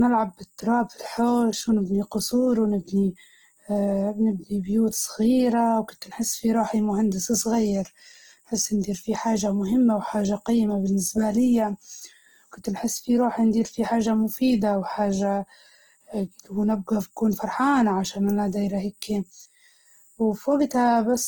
نلعب في الحديقة مع إخواني، وطيحنا لعبة طيارات صغيرة في الشجرة، أمي